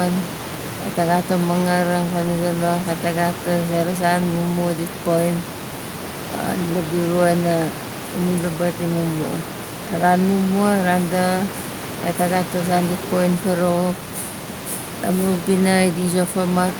kait na gat a mangarang pana zonon, kait na gat a zera zan mumua dit poxin la birua na amu labat imumua a ran mumua a ran daxa kait na gat a zan dit poxin farawauk amu ubina xait di zofamat